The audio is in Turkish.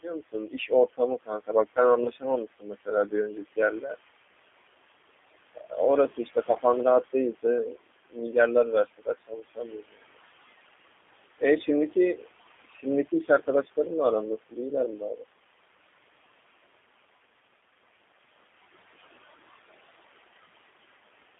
biliyor musun? İş ortamı kanka. Bak sen anlaşamamışsın mesela bir önceki yerle. Ya orası işte kafan rahat değilse milyarlar verseler çalışamıyorsun yani. E şimdiki şimdiki iş arkadaşlarınla aran nasıl? İyiler mi bari?